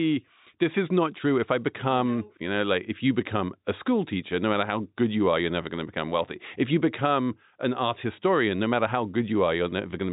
this is not true. If I become, you know, like if you become a school teacher, no matter how good you are, you're never going to become wealthy. If you become an art historian, no matter how good you are, you're never going